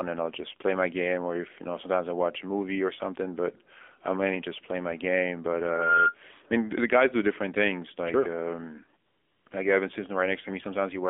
and I'll just play my game. Or if you know, sometimes I watch a movie or something, but I mainly just play my game. But uh, I mean, the guys do different things. Like sure. um, like Evan sits right next to me. Sometimes you